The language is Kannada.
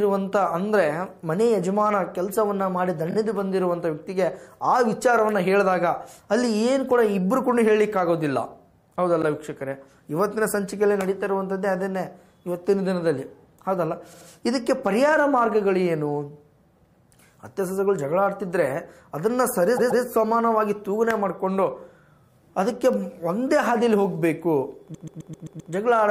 ಬಂದಿರುವಂಥ ಅಂದರೆ ಮನೆ ಯಜಮಾನ ಕೆಲಸವನ್ನು ಮಾಡಿ ದಣಿದು ಬಂದಿರುವಂಥ ವ್ಯಕ್ತಿಗೆ ಆ ವಿಚಾರವನ್ನು ಹೇಳಿದಾಗ ಅಲ್ಲಿ ಏನು ಕೂಡ ಇಬ್ಬರು ಕೂಡ ಹೇಳಲಿಕ್ಕಾಗೋದಿಲ್ಲ ಹೌದಲ್ಲ ವೀಕ್ಷಕರೇ ಇವತ್ತಿನ ಸಂಚಿಕೆಯಲ್ಲಿ ನಡೀತಾ ಇರುವಂಥದ್ದೇ ಅದನ್ನೇ ಇವತ್ತಿನ ದಿನದಲ್ಲಿ ಹೌದಲ್ಲ ಇದಕ್ಕೆ ಪರಿಹಾರ ಮಾರ್ಗಗಳು ಏನು ಸಸ್ಯಗಳು ಜಗಳ ಆಡ್ತಿದ್ರೆ ಅದನ್ನು ಸರಿ ಸಮಾನವಾಗಿ ತೂಗಣೆ ಮಾಡಿಕೊಂಡು ಅದಕ್ಕೆ ಒಂದೇ ಹಾದಿಲಿ ಹೋಗಬೇಕು ಜಗಳ